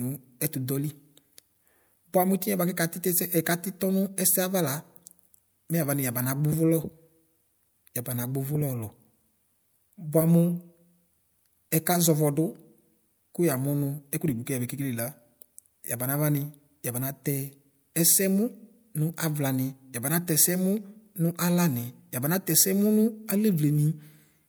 nʋ ɛtʋdɔli bʋam etiniɛ kɛkatɔ tɛsɛ ɛkabitɔ nʋ ɛsɛ ava la mɛ yanu yabana gbʋvutɔ yabana gbɔvulɔ ɔlɔ bʋam ɛkaʒɔvɔ dʋ kʋyamʋ nʋ ɛkʋ dekpekpe kʋ yabane kele la yabana vam yabanatɛ ɛsɛmʋ nʋ avlam yabanatɛ ɛsɛmʋ nʋ alam yabanatɛ ɛsɛmʋ nʋ alevlen